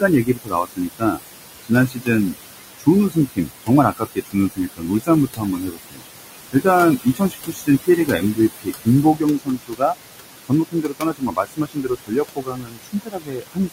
얘기부터 나왔으니까 지난 시즌 준우승팀 정말 아깝게 준우승했던 울산부터 한번 해볼게요. 일단 2019 시즌 K리그 MVP 김보경 선수가 전북 현대로 떠나지만 말씀하신 대로 전력 보강은 충실하게 한